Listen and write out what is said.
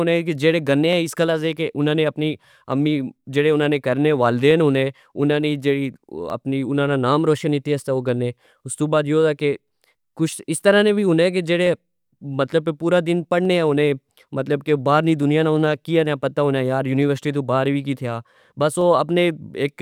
ہونے کہ جیڑے گنے اس گلہ کہ انا نے اپنے امی کرنے والدین ہونے انا نا نام روشن کیتی آستہ او کرنے استو بعد یو سا کہ کچھ اس طرع نے وی ہونے جیڑے مطلب پورا دن پڑنے ہونے مطلب کہ بار نی دنیا نا اناں کی نیا پتا ہونا کہ یونیورسٹی تو بار وی کج تھیا بس او اپنے